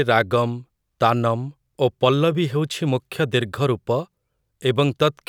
ରାଗମ୍, ତାନମ୍ ଓ ପଲ୍ଲବୀ ହେଉଛି ମୁଖ୍ୟ ଦୀର୍ଘ ରୂପ, ଏବଂ